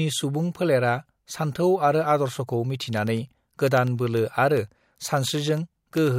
सुबुं फोलोरा सानथौ आरो आदर्शखौ मिथिनानै गोदान बोलो आरो सानस्रिजों गोहो